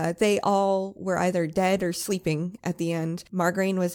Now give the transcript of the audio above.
they all were either dead or sleeping at the end. Margarine was